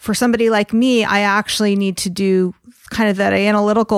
For somebody like me, I actually need to do kind of that analytical